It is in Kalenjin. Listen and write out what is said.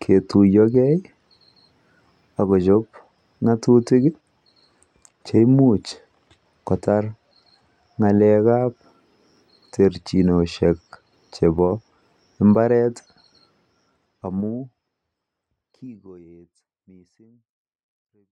kotuyokee akochop ngotutik cheimuch kotar ngalekap terchinoshek chepo mbareti amun kikoet mising